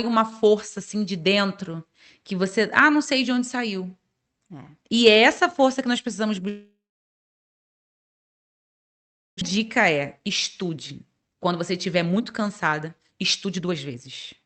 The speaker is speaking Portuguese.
uma força assim de dentro que você, ah, não sei de onde saiu. É. E é essa força que nós precisamos dica é: estude. Quando você estiver muito cansada, estude duas vezes.